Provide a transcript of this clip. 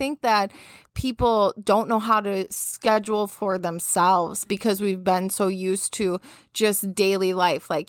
think that people don't know how to schedule for themselves because we've been so used to just daily life. Like